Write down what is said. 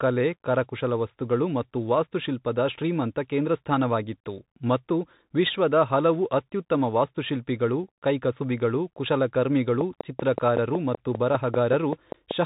ಕಲೆ, ಕರಕುಶಲ ವಸ್ತುಗಳು ಮತ್ತು ವಾಸ್ತುಶಿಲ್ಪದ ಶ್ರೀಮಂತ ಕೇಂದ್ರಸ್ಥಾನವಾಗಿತ್ತು ಮತ್ತು ವಿಶ್ವದ ಹಲವು ಅತ್ಯುತ್ತಮ ವಾಸ್ತುಶಿಲ್ಪಿಗಳು, ಕೈಕಸುಬಿಗಳು, ಕುಶಲಕರ್ಮಿಗಳು, ಚಿತ್ರಕಾರರು ಮತ್ತು ಬರಹಗಾರರು